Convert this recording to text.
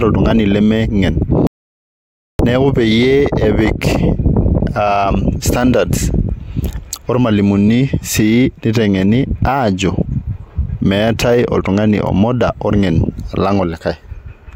oltungani lemingen neeku peyie epik aa standards ormwalimuni sii nitengeni aajo meetae oltungani omoda orngen alang olikae.